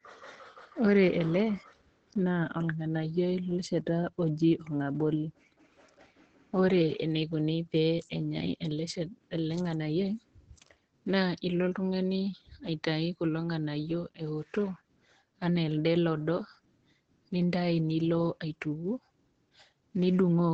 Wore ele, naa ornganayioi lesheta oji orngaboli. Wore enikuni pee enyae ele nganayioi. Naa ilo oltungani aitayu kulo nganayio eoto enaa elde lodo, nintayu nilo aituku. Nidungoo